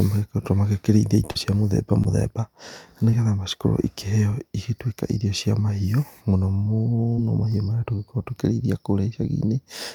magĩkoretwo makĩrĩithia indo cia mũthemba mũthemba, nĩ getha cikorwo cigĩthĩo gũtuĩka irio cia mahiũ. Mũno mũno mahiũ marĩa tũkoragwo tũkĩrĩithia kũrĩa icagi-inĩ.